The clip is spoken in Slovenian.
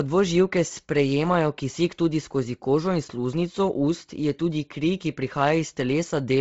dvoživke sprejemajo kisik tudi skozi kožo in sluznico ust, je tudi kri, ki prihaja iz telesa,